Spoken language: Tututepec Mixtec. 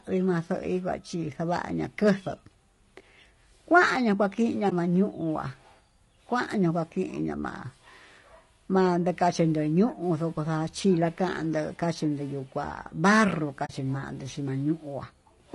ivaxo'í chí xava'a ña'a koxo'o kuañá kuakiñá vanu'u uha kuaña kuakiña ma'a ma'a dekachí yuu ñuu ndokocha chilakando kachi chilakuá amarro kachikuachi xilañuá,